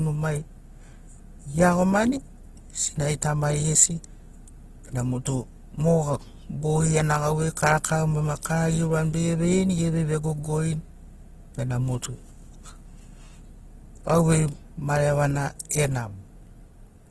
numai eagomani sinari tamari gesi bena motu mo bogi gena gauvei karakara bema kara eurani beveirini evei vegogorini bena motu gauvei marevana enamoni